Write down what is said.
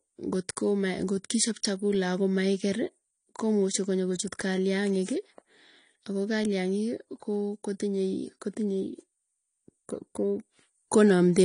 ngptko kichap chakula, akomaikeri komuchi konyokochut kaliang'iki ako kaliang'iiki koo, kotinyei kotinyei ko ko konamden